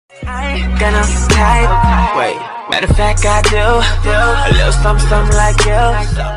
I ain't gonna type. Wait, matter of fact, I do. do a little something, something like you.